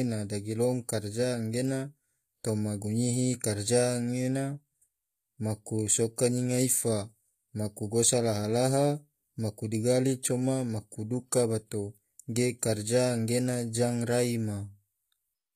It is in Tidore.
na dagilom, karja anggena toma gunyihi karja gena maku soka nyiga ifa, maku gosa laha-laha, maku digali, coma maku duka bato, ge karja anggena jang rai ma.